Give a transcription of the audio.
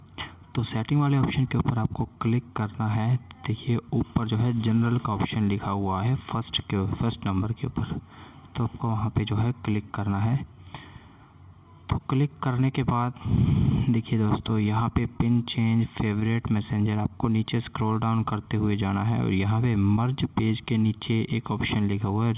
तो सेटिंग वाले ऑप्शन के ऊपर आपको क्लिक करना है देखिए ऊपर जो है जनरल का ऑप्शन लिखा हुआ है फर्स्ट के फर्स्ट नंबर के ऊपर तो आपको वहाँ पे जो है क्लिक करना है तो क्लिक करने के बाद देखिए दोस्तों यहाँ पे पिन चेंज फेवरेट मैसेंजर आपको नीचे स्क्रॉल डाउन करते हुए जाना है और यहाँ पे मर्ज पेज के नीचे एक ऑप्शन लिखा हुआ है